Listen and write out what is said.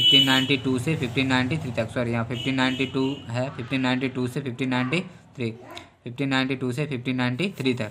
1592 से 1593 तक सॉरी यहाँ 1592 है 1592 से 1593 1592 से 1593